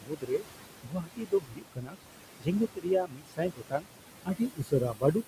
ᱢᱩᱫᱽᱨᱮ ᱜᱩᱣᱟᱦᱟᱹᱴᱤ ᱫᱚ ᱦᱩᱭᱩᱜ ᱠᱟᱱᱟ ᱡᱮᱜᱮᱫ ᱨᱮᱭᱟᱜ ᱑᱐᱐ ᱜᱚᱴᱟᱝ ᱟᱹᱰᱤ ᱩᱥᱟᱹᱨᱟ ᱵᱟᱹᱰᱚᱜ